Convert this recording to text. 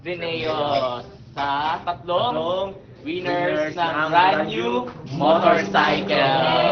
Zineos sa tatlong, winners, winners ng brand new motorcycle. Yay!